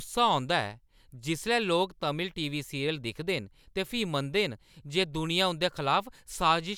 गुस्सा औंदा ऐ जिसलै लोक तमिल टी. वी. सीरियल दिखदे न ते फ्ही मनदे न जे दुनिया उंʼदे खलाफ साजश